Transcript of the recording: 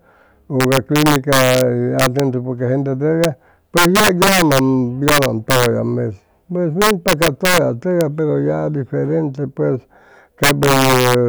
u ca clinica atendechʉcpa ca gente tʉgay pues yeg yamam yaam tʉya mero pues minpa ca tʉya tʉgay pero ya diferente piues cap hʉy